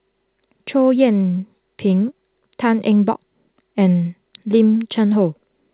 Chow Yian Ping Tan Eng Bock and Lim Cheng Hoe